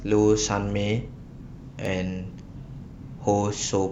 Low Sanmay and Ho SOU